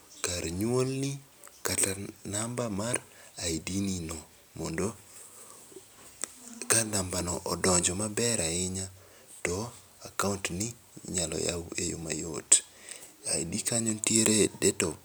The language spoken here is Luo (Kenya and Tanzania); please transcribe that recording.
kar nyuolni kata namba mar id ni no mondo ka namba no odonjo ma ber ahinya to akaont ni inya yaw e yoma yot. Id ka nitiere date of